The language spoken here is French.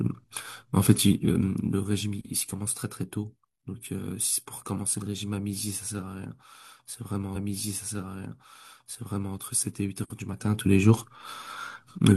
En fait, il- euh, le régime, il, il se commence très très tôt. Donc, euh, si c'est pour commencer le régime à midi, ça sert à rien. C'est vraiment entre 7 et 8 heures du matin tous les jours. À